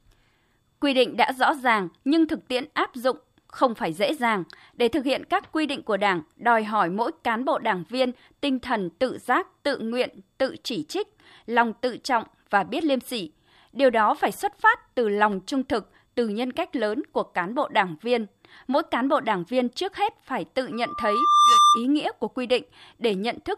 Quy định đã rõ ràng nhưng thực tiễn áp dụng không phải dễ dàng. Để thực hiện các quy định của Đảng, đòi hỏi mỗi cán bộ đảng viên tinh thần tự giác, tự nguyện, tự chỉ trích, lòng tự trọng và biết liêm sỉ, Điều đó phải xuất phát từ lòng trung thực, từ nhân cách lớn của cán bộ đảng viên. Mỗi cán bộ đảng viên trước hết phải tự nhận thấy được ý nghĩa của quy định để nhận thức